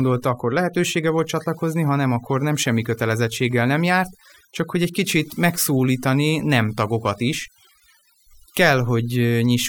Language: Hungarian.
gondolta, akkor lehetősége volt csatlakozni, ha nem, akkor nem semmi kötelezettséggel nem járt, csak hogy egy kicsit megszólítani nem tagokat is. Kell, hogy nyissunk,